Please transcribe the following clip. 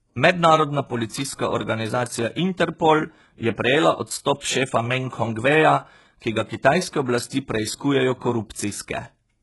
Mednarodna policijska organizacija Interpol je prejela odstop šefa Meng Hongveja, ki ga kitajske oblasti preiskujejo korupcijske.